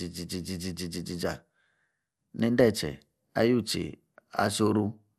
iziza zizi ziza heindei etsi. Ayu tsi asoru